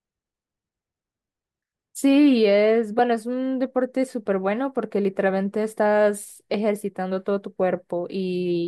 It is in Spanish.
Sí, es, bueno, es un deporte súper bueno porque literalmente estás ejercitando todo tu cuerpo y